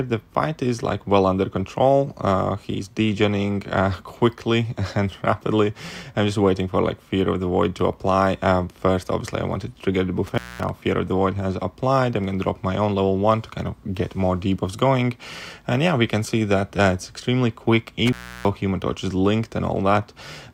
the fight is like well under control. Uh, he's degening uh, quickly and rapidly. I'm just waiting for like Fear of the Void to apply. Um, first, obviously, I wanted to trigger the buffet. Fear of the Void has applied. I'm going to drop my own level 1 to kind of get more debuffs going. And yeah, we can see that uh, it's extremely quick, even though Human Torch is linked and all that.